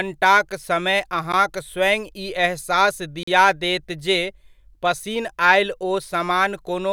घण्टाक समय अहाँक स्वयं ई एहसास दिआ देत जे पसिन आयल ओ समान कोनो